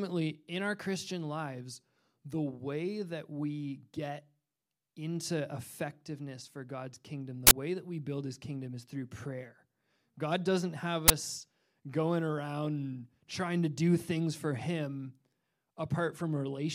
ultimately, in our Christian lives, the way that we get into effectiveness for God's kingdom, the way that we build his kingdom is through prayer. God doesn't have us going around trying to do things for him apart from a